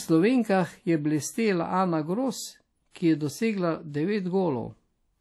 Slovenkah je blestela Ana Gros, ki je dosegla devet golov.